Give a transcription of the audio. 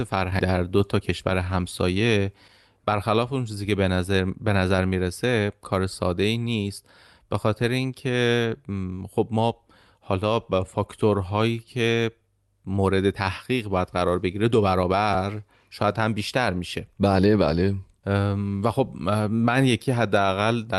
فرهنگی در دو تا کشور همسایه برخلاف اون چیزی که به نظر, به نظر میرسه کار ساده ای نیست به خاطر اینکه خب ما حالا با فاکتورهایی که مورد تحقیق باید قرار بگیره دو برابر شاید هم بیشتر میشه بله بله و خب من یکی حداقل